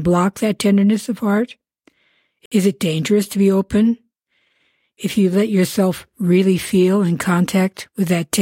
block that tenderness of heart? Is it dangerous to be open? If you let yourself really feel in contact with that